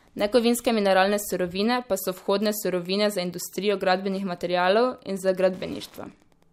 Nekovinske mineralne surovine pa so vhodne surovine za industrijo gradbenih materialov in za gradbeništvo.